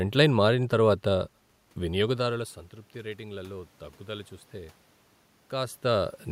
frontline మారిన తర్వాత వినియోగదారుల సంతృప్తి రేటింగ్లలో తగ్గుదల చూస్తే కాస్త